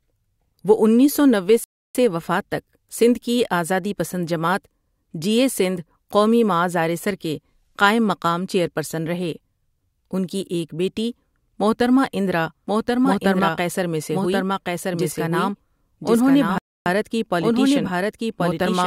وہ انیس سو نوے سے وفات تک سندھ کی آزادی پسند جماعت جیٸے سندھ قومی معاذ آریسر کے قاٸم مقام چیٸرپرسن رھے انکی ایک بیٹی محترمه اندرا محترمہ قیصر میں سے ھوٸی جسکا نام انھوں نے بھارت کی پالیٹشن محترمہ